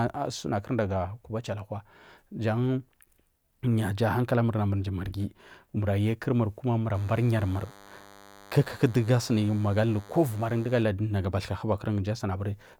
suna kurda achilikwa jangu yujahankalamir mjir marghi mura yi kurmur kuma mura bari miyarmur kuku dugusuna luku vumari nagu bathuku huba mji sunibari